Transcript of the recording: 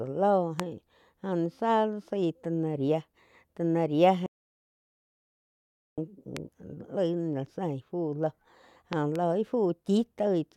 loh jai óh ni zá áh zaí canaria. Canaria laig ja la zein fu loh joh ló ih fu chi toi tsá